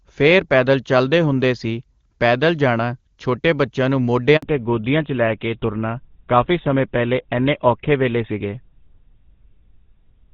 ਫੇਰ ਪੈਦਲ ਚੱਲਦੇ ਹੁੰਦੇ ਸੀ ਪੈਦਲ ਜਾਣਾ ਛੋਟੇ ਬੱਚਿਆਂ ਨੂੰ ਮੋਢਿਆਂ 'ਤੇ ਗੋਦੀਆਂ 'ਚ ਲੈ ਕੇ ਤੁਰਨਾ ਕਾਫ਼ੀ ਸਮੇਂ ਪਹਿਲੇ ਐਨੇ ਔਖੇ ਵੇਲੇ ਸੀਗੇ।